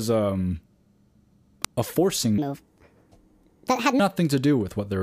um a forcing move that had nothing to do with what they were